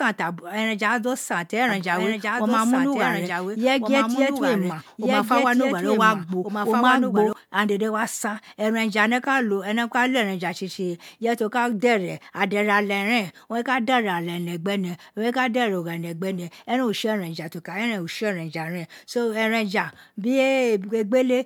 san erenja do san teni erenja we wo ma mu ni ugha re ireye ti ireye ti irefe fi we ma o ms fe wa ni ughare o wa gbo o ma gbo aghan dede wa sa. eren ja ene ka lo ene ka lo erenja tsitsi irefe ti o ka dere ale adere ale ren owun re ka dene ale ene gbe ene owun re ka dere ugha ene gbe ne ere utse eren ja ren so erenja bi egbelele